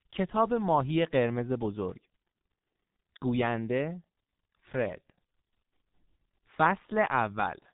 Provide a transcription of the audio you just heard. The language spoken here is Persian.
کتاب ماهی قرمز بزرگ گوینده فرد فصل اول